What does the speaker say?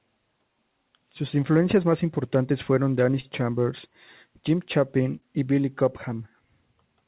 Sus influencias más importantes fueron Dennis Chambers, Jim Chapin y Billy Cobham.